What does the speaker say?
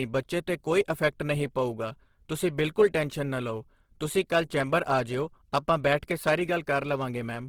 ਬੱਚੇ 'ਤੇ ਕੋਈ ਈਫੈਕਟ ਨਹੀਂ ਪਊਗਾ ਤੁਸੀਂ ਬਿਲਕੁਲ ਟੈਨਸ਼ਨ ਨਾ ਲਓ ਤੁਸੀਂ ਕੱਲ੍ਹ ਚੈਂਬਰ ਆ ਜਾਇਉ ਆਪਾਂ ਬੈਠ ਕੇ ਸਾਰੀ ਗੱਲ ਕਰ ਲਵਾਂਗੇ ਮੈਮ।